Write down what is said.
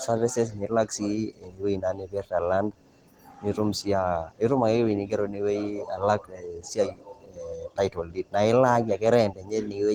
services nilak sii ewueji naa nipirta land. Nitum sii aa nitum sii ewueji nigero tine wueji alak esiai e title deed naa ilaaki ake rent teine